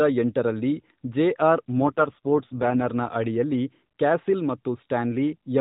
ಎಂಟರಲ್ಲಿ JR Motorsports ಬ್ಯಾನರ್ನ ಅಡಿಯಲ್ಲಿ ಕ್ಯಾಸಿಲ್ ಮತ್ತು ಸ್ಟಾನ್ಲಿ